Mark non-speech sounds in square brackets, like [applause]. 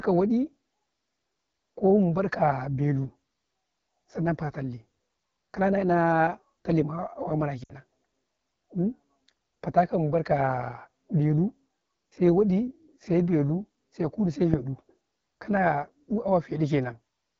waɗi, ko mam barka beluu, sannan fita talleh, ka na na'i naa talleh ma'awa ma naa kenan [hesitation] fatakau barkaa belu, sai waɗi sai belu, sai kun nu, sai feɗu ka naa a waa feɗu ke nan,